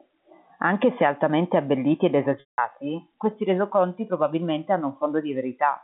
Anche se altamente abbelliti ed esagerati, questi resoconti probabilmente hanno un fondo di verità.